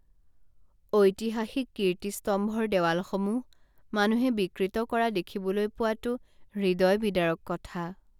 ঐতিহাসিক কীৰ্তিস্তম্ভৰ দেৱালসমূহ মানুহে বিকৃত কৰা দেখিবলৈ পোৱাটো হৃদয় বিদাৰক কথা